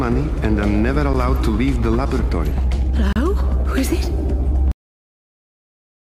money and I'm never allowed to leave the laboratory. Hello? Who is it?